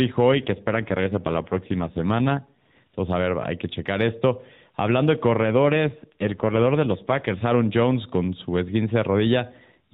dijo hoy que esperan que regrese para la próxima semana. Entonces, a ver, hay que checar esto. Hablando de corredores, el corredor de los Packers, Aaron Jones, con su esguince de rodilla,